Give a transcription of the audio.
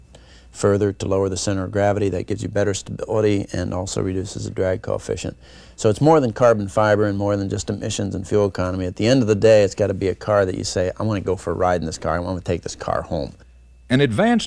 further to lower the center of gravity. That gives you better stability and also reduces the drag coefficient. So it's more than carbon fiber and more than just emissions and fuel economy. At the end of the day, it's got to be a car that you say, I want to go for a ride in this car. I want to take this car home. An advanced